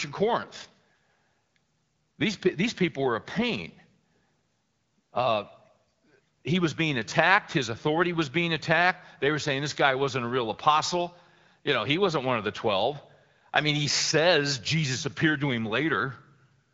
in Corinth. These, these people were a pain. Uh, he was being attacked, his authority was being attacked. They were saying this guy wasn't a real apostle. You know, he wasn't one of the 12. I mean, he says Jesus appeared to him later.